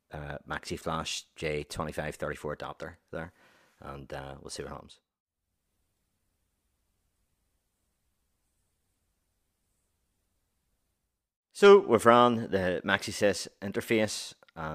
uh, Maxi Flash J2534 adapter there, and uh, we'll see what happens. So we've run the MaxiSys interface and